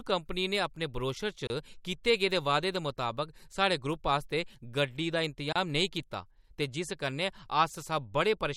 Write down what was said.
company ने अपने brochure च कीते गेदे वादे दे मताबक साढ़े ग्रुप आस्तै गड्डी दा इंतजाम नेईं कीता ते जिस कन्नै अस सब बड़े